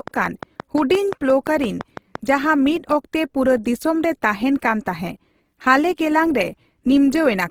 ᱠᱟᱱ, ᱦᱩᱰᱤᱧ ᱯᱷᱞᱳᱨᱤᱠᱟᱱ, ᱡᱟᱦᱟᱸ ᱢᱤᱫ ᱚᱠᱛᱮ ᱯᱩᱨᱟᱹ ᱫᱤᱥᱚᱢ ᱨᱮ ᱛᱟᱦᱮᱱ ᱠᱟᱱᱛᱟᱦᱮᱸ, ᱦᱟᱞᱮ ᱜᱮᱞᱟᱝ ᱨᱮ ᱱᱤᱢᱡᱟᱣ ᱮᱱᱟ